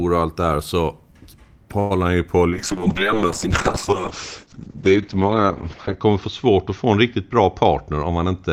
och allt det här, så håller han ju på liksom att bränna sina... Alltså, det är ju inte många... Han kommer få svårt att få en riktigt bra partner om han inte...